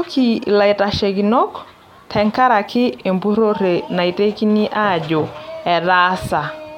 laiteshekinok tenkaraki empurore naitekini ajo etaasa.